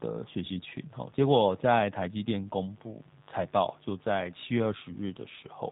的学习群哈。结果在台积电公布财报就在七月二十日的时候。